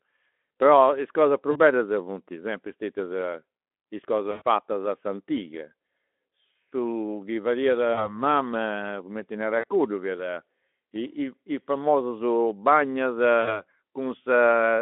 però is cosa prus bellas funt sempri stetias is cosas fatas a s'antiga. Su chi fadiat mama, cumenti narat cuddu, fiat i i famosus bagnas cun sa